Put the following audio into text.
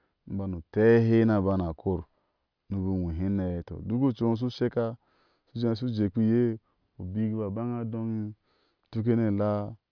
ni u bani tehe ni a ban a kɔr ni u ba i u nwɛhe ni aɛi. tɔ duk ocu iŋou shu sheka su jé u shuje kpá e iye u bik, bika baŋa a doŋi u uke ni ela